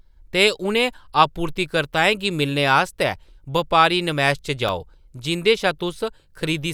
न ते उ'नें आपूर्तिकर्ताएं गी मिलने आस्तै बपारी नमैश च जाओ जिंʼदे शा तुस खरीदी